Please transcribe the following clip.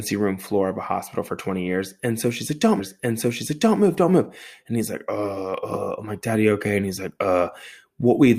room floor of a hospital for 20 years. And so she's like, "Don't move! Don't move!" And he's like, "Uh, uh." I'm like, "Daddy, okay?" And he's like, "Uh." What we